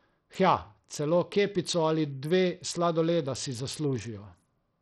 Hja, celo kepico ali dve sladoleda si zaslužijo.